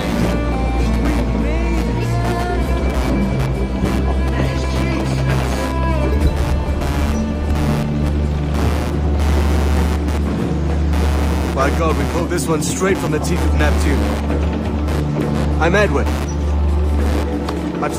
By God, we pulled this one straight from the teeth of Neptune. I'm Edward. Much